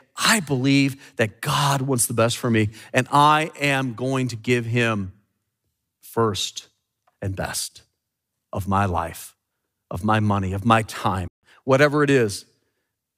I believe that God wants the best for me, and I am going to give him first and best of my life, of my money, of my time, whatever it is.